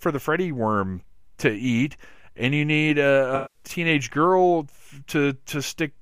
for the Freddy worm to eat and you need a, teenage girl to to stick